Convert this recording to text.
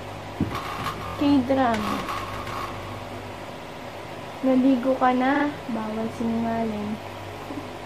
K-drama. Naligo ka na? Bawal sinungaling.